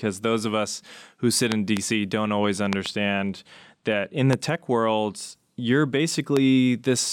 because those of us who sit in DC don't always understand that in the tech world, you're basically this